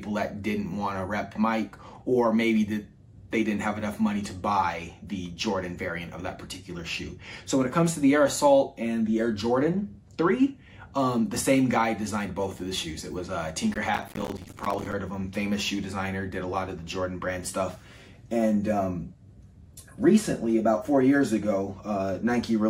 that didn't want to rep Mike or maybe that they didn't have enough money to buy the Jordan variant of that particular shoe. So when it comes to the Air Assault and the Air Jordan 3, um, the same guy designed both of the shoes. It was uh, Tinker Hatfield. You've probably heard of him, famous shoe designer, did a lot of the Jordan brand stuff. And um, recently, about four years ago, uh, Nike